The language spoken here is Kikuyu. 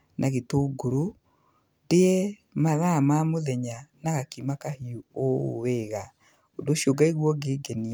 na gĩtũngũrũ, ndĩe mathaa ma mũthenya na gakima kahiũ o ũũ wega. Ũndũ ũcio ngaigua ũngĩngenia